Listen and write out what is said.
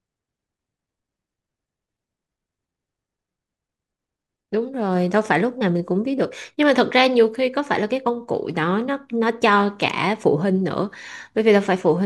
đúng rồi đâu phải lúc nào mình cũng biết được nhưng mà thật ra nhiều khi có phải là cái công cụ đó nó nó cho cả phụ huynh nữa bởi vì đâu phải phụ huynh